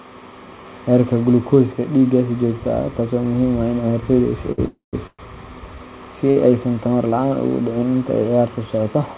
heerka gulukooska dhiigga si joogto ah, taasoo muhiim u ah ciyaartooyda si aysan tamar la’aan ugu dhicin intii ay ciyaarta socoto.